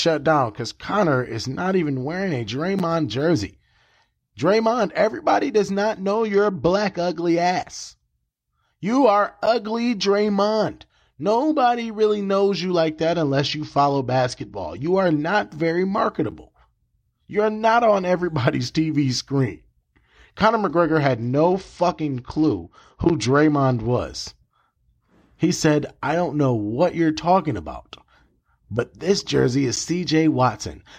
shut down because Conor is not even wearing a Draymond jersey. Draymond, everybody does not know your black ugly ass. You are ugly, Draymond. Nobody really knows you like that unless you follow basketball. You are not very marketable. You're not on everybody's TV screen. Conor McGregor had no fucking clue who Draymond was. He said, I don't know what you're talking about, but this jersey is CJ Watson.